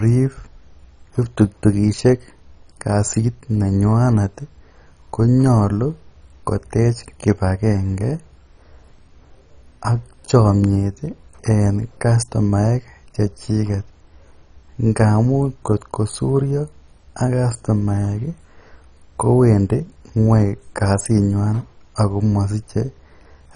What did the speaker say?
korib ptutukisiek korip kasit nenywanet konyolu kotech kipagenge ak chomyet en kastomaek chechiget. Ngamun ngotko suryo ak kastomaek kowendi ng'weny kasinywan ago mosiche